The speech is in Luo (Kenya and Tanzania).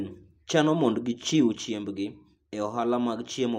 chano mondo gichiw chiembgi e ohala mag chiemo makende.